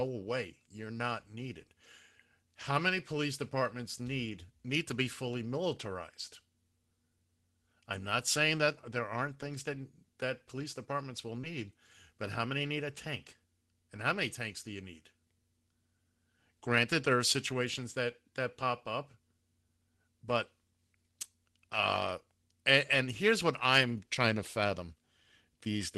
away. You're not needed. How many police departments need need to be fully militarized? I'm not saying that there aren't things that that police departments will need, but how many need a tank? And how many tanks do you need? Granted, there are situations that that pop up, but uh, and, and here's what I'm trying to fathom these